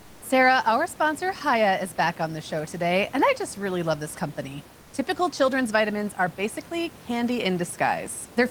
Sarah, our sponsor Hiya is back on the show today, and I just really love this company. Typical children's vitamins are basically candy in disguise. They're